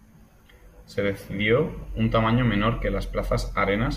Se decidió un tamaño menor que las plazas Arenas